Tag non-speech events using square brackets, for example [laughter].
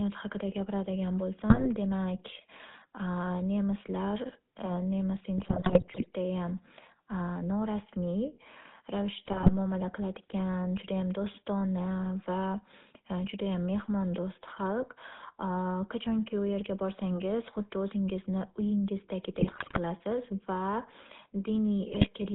haqida gapiradigan bo’lsam, demak nemislar [hesitation] nemis insonlar judayam norasmiy ravishda muomila qiladigan judayam do'stona va judayam mehmondo'st xalq. Qachonki u yerga borsangiz, huddi o'zingizni uyingizdagidek his qilasiz va diniy